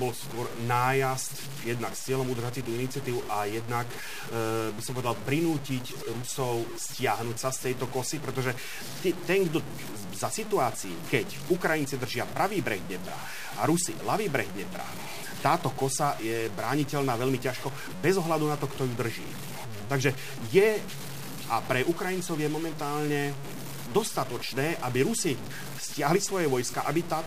bol skôr nájazd jednak s cieľom udržať si tú iniciatívu a jednak e, by som povedal prinútiť Rusov stiahnuť sa z tejto kosy, pretože ty, ten, kto za situácií, keď Ukrajinci držia pravý breh Dnepra a Rusi ľavý breh Dnepra, táto kosa je brániteľná veľmi ťažko bez ohľadu na to, kto ju drží. Mm-hmm. Takže je a pre Ukrajincov je momentálne dostatočné, aby Rusi stiahli svoje vojska, aby, táto,